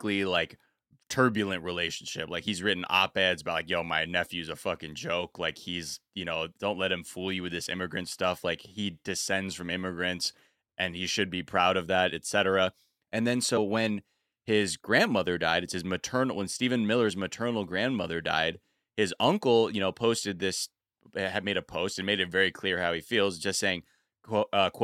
like turbulent relationship. Like he's written op eds about like, yo, my nephew's a fucking joke. Like he's, you know, don't let him fool you with this immigrant stuff. Like he descends from immigrants and he should be proud of that, etc. And then so when his grandmother died, it's his maternal when Stephen Miller's maternal grandmother died, his uncle, you know, posted this eh, had made a post and made it very clear how he feels, just saying, Quote, uh,